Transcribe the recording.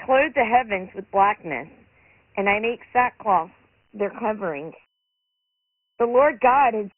clothe the heavens with blackness, and I make sackcloth their covering. The Lord God has